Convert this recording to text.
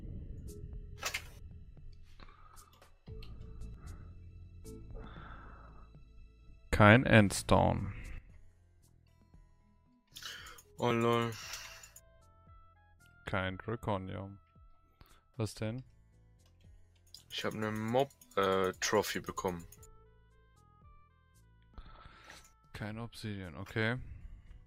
kein Endstone. Oh lol. Kein Draconium. Was denn? Ich habe eine Mob-Trophy äh, bekommen. Kein Obsidian, okay.